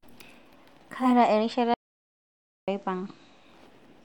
kaata erishata aipang